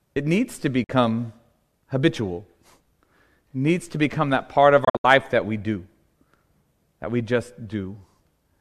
it needs to become habitual needs to become that part of our life that we do, that we just do.